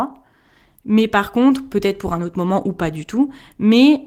moi, mais par contre, peut-être pour un autre moment ou pas du tout, mais